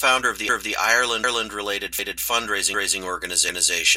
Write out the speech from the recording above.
of the Ireland-related fundraising organization